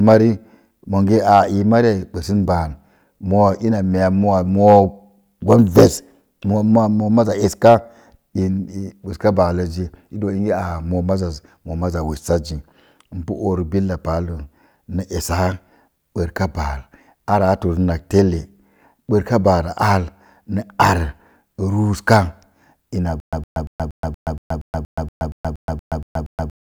marig monge aa ii mari ai, bəsən baar, moo ina meeya mo'a moo gwan ves moo moo moo maza eska in bəska baaləz zi, i dook inge aa moo mazaz, moo mazaz wweccazzi. Npu oorək billa paal lə, na esaa bərka baar, araa tornak telle, bərka baara aal na ar ruuska ina